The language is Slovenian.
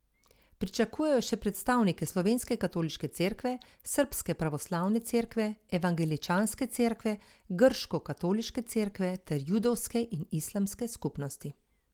Pričakujejo še predstavnike slovenske katoliške cerkve, srbske pravoslavne cerkve, evangeličanske cerkve, grškokatoliške cerkve ter judovske in islamske skupnosti.